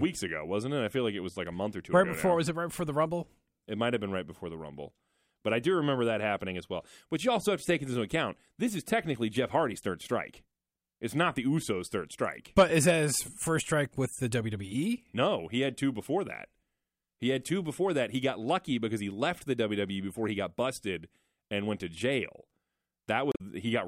weeks ago, wasn't it? I feel like it was like a month or two. Right before now. was it right before the Rumble? It might have been right before the Rumble. But I do remember that happening as well. But you also have to take into account this is technically Jeff Hardy's third strike. It's not the Usos' third strike. But is that his first strike with the WWE? No, he had two before that. He had two before that. He got lucky because he left the WWE before he got busted and went to jail. That was he got